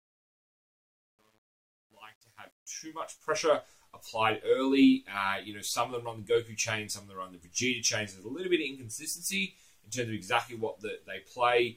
that uh, you know they don't like to have too much pressure applied early. Uh, you know, some of them run on the Goku chain, some of them run on the Vegeta chain. So there's a little bit of inconsistency in terms of exactly what the, they play.